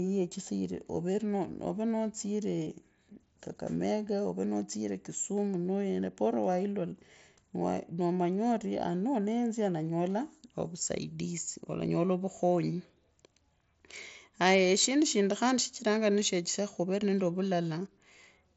ya yechisa iri ovee no tsire kakamega ovenotsire kisumu noo yena bora walola noomamanya ori ano nenzya nanyola ousaidia udanyola vukhanyi haya eshindushindi khandi sichira ni kwechosya khuvere